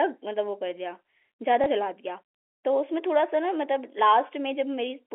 मतलब वो कर दिया ज्यादा जला दिया तो उसमें थोड़ा सा ना मतलब लास्ट में जब मेरी